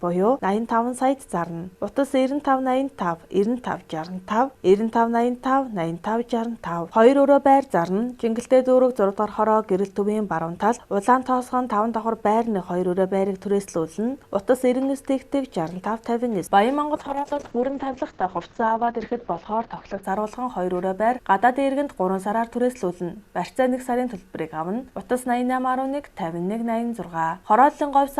буюу 85 саяд зарна. Утас 95 85 95 65 95 85 85 65 2 өрөө байр зарна. Жингэлтэй дүүрэг 6 дугаар хороо гэрэл төвийн баруун тал улаан тоосгон 5 давхар байрны 2 өрөө байрыг түрээслүүлнэ. Утас 99 тэгтэг 65 59 Баян Монгол хороололд бүрэн тавилахта хувцас аваад ирэхэд болохоор тоглох заруулхан 2 өрөө байр гадаад иргэнд 3 сараар түрээслүүлнэ. Барьцаа 1 сарын төлбөрийг авна. Утас 8811 5186. Хорооллын говь